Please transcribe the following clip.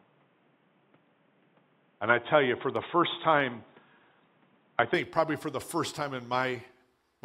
And I tell you, for the first time, I think probably for the first time in my,